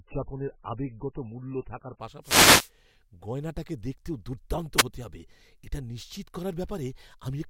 উদযাপনের আবেগগত মূল্য থাকার পাশাপাশি গয়নাটাকে দেখতেও দুর্দান্ত হতে হবে, এটা নিশ্চিত করার ব্যাপারে আমি একটু